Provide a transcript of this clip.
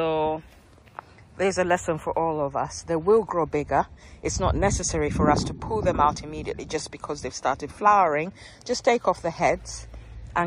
So there's a lesson for all of us. They will grow bigger. It's not necessary for us to pull them out immediately just because they've started flowering. Just take off the heads and